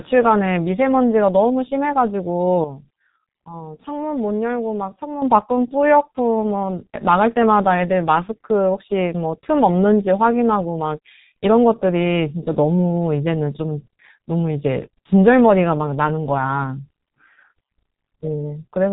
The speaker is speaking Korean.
며칠간에 미세먼지가 너무 심해가지고, 어, 창문 못 열고 막 창문 밖은 뿌옇고, 뭐, 나갈 때마다 애들 마스크 혹시 뭐 틈 없는지 확인하고 막 이런 것들이 진짜 너무 이제는 좀 너무 이제 진절머리가 막 나는 거야. 어, 그래서